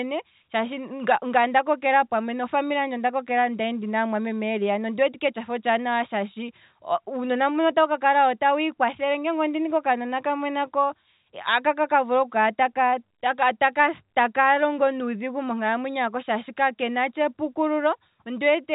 mwene shaashi ngaye onda kokela pamwe nofamily handje, onda kokela nda ndina aamwameme yeli yane, ondi wete ike tshafa otshaanawa shaashi uunona mbuno otawu ka kala ta wiikwathele, ngee ondina ike okanona kamwe nako aka kakala taka taka taka longo nuudhigu monkalamwenyo hako shaashi ka kenatsha epukululo, ondi wete